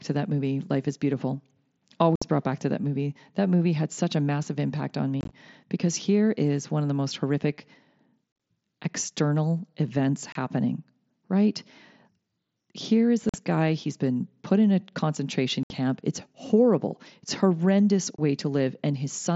to that movie, Life is Beautiful always brought back to that movie. That movie had such a massive impact on me because here is one of the most horrific external events happening, right? Here is this guy, he's been put in a concentration camp. It's horrible. It's horrendous way to live and his son